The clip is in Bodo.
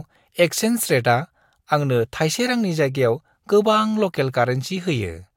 एक्सेन्स रेटआ आंनो थायसे रांनि जायगायाव गोबां ल'केल कारेन्सि होयो,